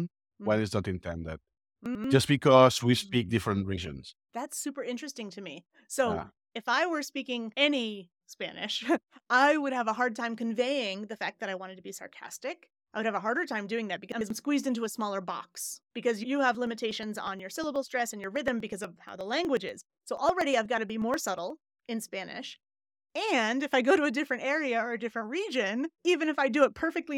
mm-hmm. when it's not intended, mm-hmm. just because we speak mm. different regions. That's super interesting to me. So yeah. if I were speaking any Spanish, I would have a hard time conveying the fact that I wanted to be sarcastic. I would have a harder time doing that because I'm squeezed into a smaller box because you have limitations on your syllable stress and your rhythm because of how the language is. So already I've got to be more subtle in Spanish. And if I go to a different area or a different region, even if I do it perfectly